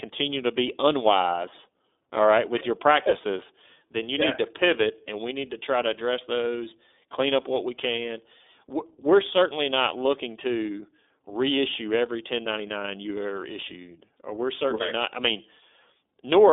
continue to be unwise, all right, with your practices, then you yes. need to pivot and we need to try to address those, clean up what we can we're certainly not looking to reissue every 1099 you ever issued, or we're certainly right. not. I mean, nor